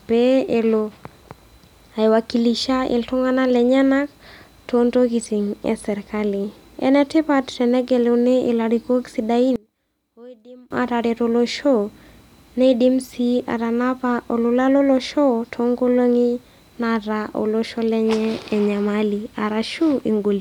pee elo aiwakilisha iltung'ana lenyena too ntokitin e serkali. Enetipat tenegelluni ilarikok sidain oidim ataret olosho neidim sii atanapa olola lolosho toonkolong'i naata olosho lenye enyamali arashu